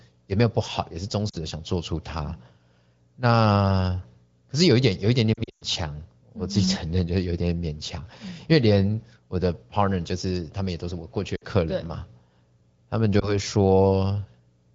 也没有不好？也是忠实的想做出它。那可是有一点，有一点点勉强，我自己承认就是有一点点勉强，因为连我的 partner 就是他们也都是我过去客人嘛，他们就说，